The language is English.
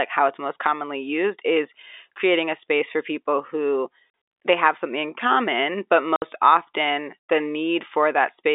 how it's most commonly used is creating a space for people who they have something in common, but most often the need for that space